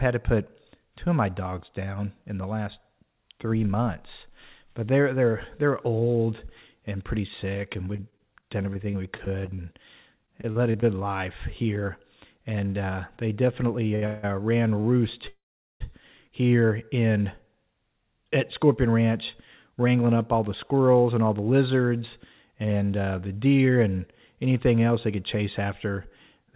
had to put two of my dogs down in the last three months, but they're they're they're old and pretty sick, and we'd done everything we could and it led a good life here, and uh, they definitely uh, ran roost here in at Scorpion Ranch, wrangling up all the squirrels and all the lizards and uh, the deer and anything else they could chase after.